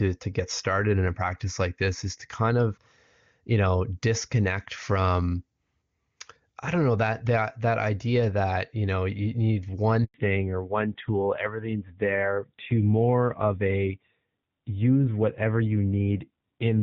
to get started in a practice like this is to kind of, you know, disconnect from. I don't know that that that idea that you know you need one thing or one tool, everything's there to more of a use whatever you need in